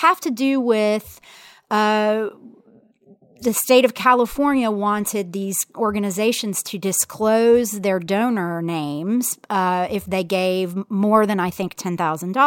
have to do with. Uh, the state of California wanted these organizations to disclose their donor names uh, if they gave more than, I think, $10,000.